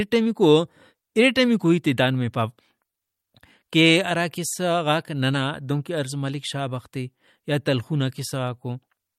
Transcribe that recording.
ارٹمیکو ہیتے دا نمے پاوکہ ہراقصہ غاک ننا دہنکہ عرض ملک شاہ بخت اے یا تلخو نا قصہ غاکو